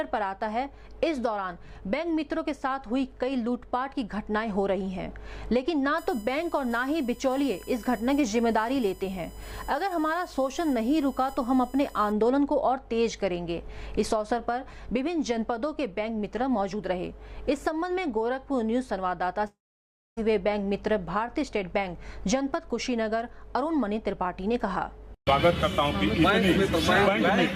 पर आता है इस दौरान बैंक मित्रों के साथ हुई कई लूटपाट की घटनाएं हो रही है लेकिन ना तो बैंक और ना ही बिचौलिए इस घटना की जिम्मेदारी लेते हैं अगर हमारा शोषण नहीं रुका तो हम अपने आंदोलन को और तेज करेंगे इस अवसर पर विभिन्न जनपदों के बैंक मित्र मौजूद रहे इस संबंध में गोरखपुर न्यूज संवाददाता हुए बैंक मित्र भारतीय स्टेट बैंक जनपद कुशीनगर अरुण मणि त्रिपाठी ने कहा स्वागत करता हूं कि इतनी तो बैंक मित्र